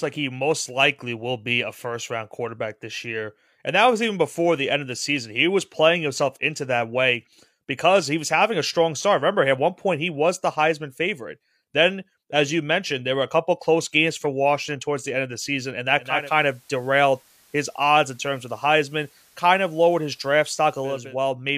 like he most likely will be a first round quarterback this year, and that was even before the end of the season. He was playing himself into that way because he was having a strong start. Remember, at one point he was the Heisman favorite. Then as you mentioned, there were a couple close games for Washington towards the end of the season, and that kind of derailed his odds in terms of the Heisman, kind of lowered his draft stock a little bit as well, maybe